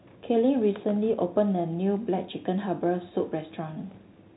Kaelyn recently opened a new black chicken Herbal Soup restaurant